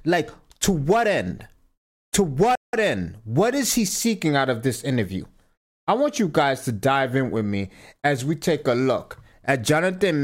Like, to what end? To what end? What is he seeking out of this interview? I want you guys to dive in with me as we take a look at Jonathan